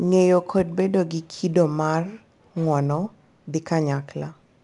Ng’eyo kod bedo gi kido mar ng’uono dhi kanyakla,